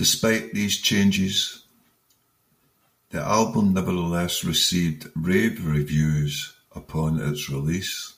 Despite these changes, the album nevertheless received rave reviews upon its release.